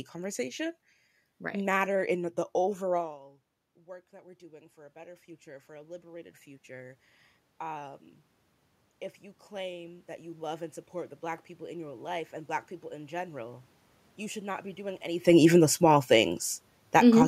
conversation, right. matter in the overall work that we're doing for a better future, for a liberated future. Um, if you claim that you love and support the black people in your life and black people in general, you should not be doing anything, even the small things that mm-hmm.